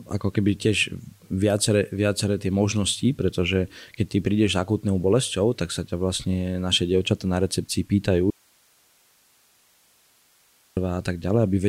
ako keby tiež viaceré, viacere tie možnosti, pretože keď ty prídeš s akutnou bolesťou, tak sa ťa vlastne naše dievčatá na recepcii pýtajú, trvá a tak ďalej, aby